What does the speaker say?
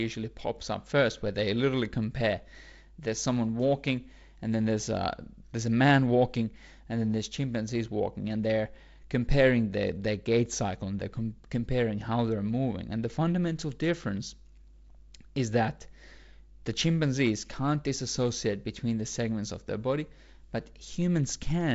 usually pops up first where they literally compare. There's someone walking, and then there's a, there's a man walking, and then there's chimpanzees walking, and they're comparing their their gait cycle and they're com- comparing how they're moving. And the fundamental difference is that the chimpanzees can't disassociate between the segments of their body, but humans can